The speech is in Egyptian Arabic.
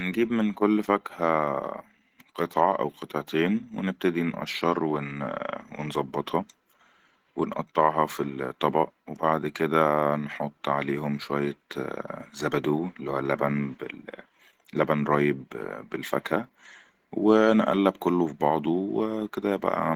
هنجيب من كل فكههااء قطعه او قطعتين ونبدأ نقشر ونزبطها ونقطعها في الطبأ وبعد كده نحط عليهم شوية زبدو اللي هو اللبن رايب بالفكهه ونئلب كله في بعضه وكده بقى